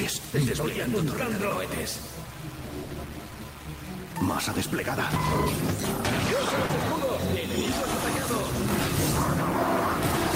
Desplegando torreta de cohetes. Masa desplegada. ¡Dios los escudos! ¡Enemigos atacados!